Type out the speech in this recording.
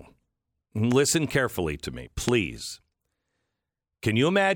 Listen carefully to me, please. Can you imagine